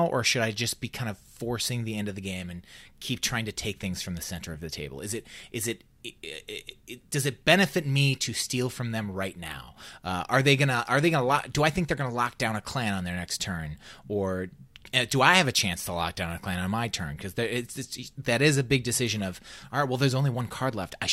or should I just be kind of forcing the end of the game and keep trying to take things from the center of the table? Is it is it it, it, it, does it benefit me to steal from them right now? Uh, are they gonna are they gonna lock, do I think they're gonna lock down a clan on their next turn, or uh, do I have a chance to lock down a clan on my turn? Because that is a big decision of, all right, well, there's only one card left. I